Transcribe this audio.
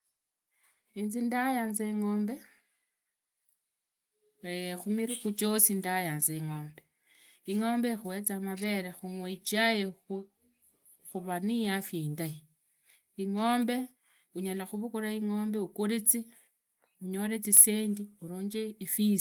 Inzi ndayanza ingombe, khumivugu ziosi ndayanza ingombe. Ingombe ikhueza mavere khungwa ichai, khuvaa niiafya indai, ingombe unyala khuvugula ingombe ugurize unyole zisendi, urunje ifisi